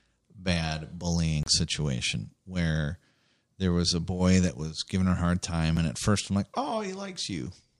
bad bullying situation where there was a boy that was giving her a hard time. And at first, I'm like, oh, he likes you.